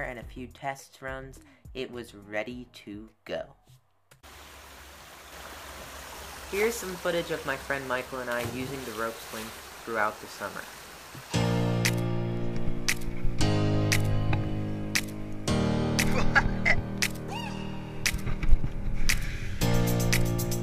and a few test runs, it was ready to go. Here's some footage of my friend Michael and I using the rope swing throughout the summer.